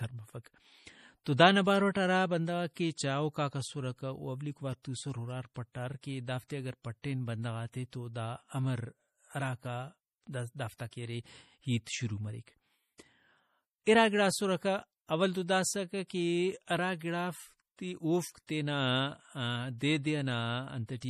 سر مفک ۔تو دانا باروٹ ہرا بندغاک کہ چاہوکاک اسرکہ او اولیکو وار توسرہُرار پٹار کہ دافتے اگر پٹن بندغاتے تو دا امر اراکا دافتا کہ ارے ہیت شروع مریک۔ اِرا گڑا اسرکہ اول تو دا اسکہ کہ ہرا گڑافتے اوفک تینا دے دے ئنا انت ٹی